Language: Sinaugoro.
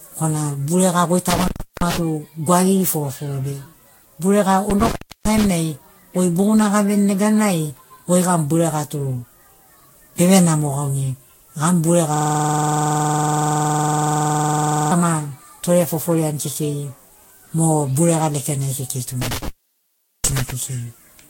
korana burega goitagona tu gwagigi foroforo be burega taimnai goi bo gunagaveni neganai goi gamu burega tu beve namo gauni gam burega ama tore foforiani kekei mo burega lekenai kekei tuna kekei